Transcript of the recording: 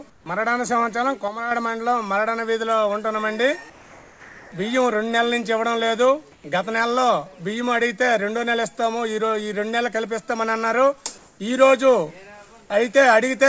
మరడాన సంవత్సరం కొమరాడ మండలం మరడాన వీధిలో ఉంటున్నామండి బియ్యం రెండు నెలల నుంచి ఇవ్వడం లేదు గత నెలలో బియ్యం అడిగితే రెండో నెల ఇస్తాము ఈ రోజు ఈ రెండు నెలలు కల్పిస్తామని అన్నారు ఈ రోజు అయితే అడిగితే